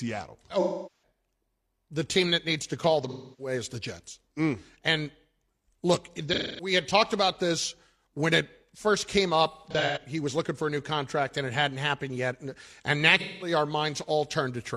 Seattle. The team that needs to call them is the Jets. Mm. And look, had talked about this when it first came up that he was looking for a new contract and it hadn't happened yet. And, and naturally, our minds all turned to trade.